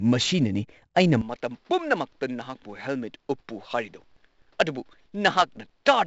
ꯃꯁꯤꯅꯅꯤ ꯑꯩꯅ ꯃꯇꯝ ꯄꯨꯝꯅꯃꯛꯇ ꯅꯍꯥꯛꯄꯨ ꯍꯦꯜꯃꯦꯠ ꯎꯞꯄꯨ ꯍꯥꯏꯔꯤꯗꯣ, ꯑꯗꯨꯕꯨ ꯅꯍꯥꯛꯅ ꯇꯥꯗꯦ꯫